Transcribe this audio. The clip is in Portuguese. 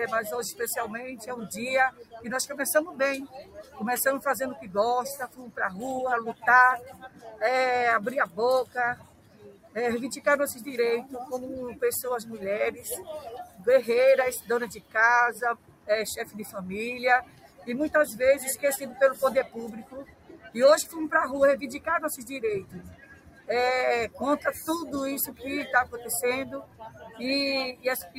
mas hoje especialmente é um dia que nós começamos bem. Começamos fazendo o que gosta, fomos para a rua, lutar, é, abrir a boca, é, reivindicar nossos direitos como pessoas, mulheres, guerreiras, dona de casa, é, chefe de família e muitas vezes esquecido pelo poder público. E hoje fomos para a rua reivindicar nossos direitos é, contra tudo isso que está acontecendo e, e,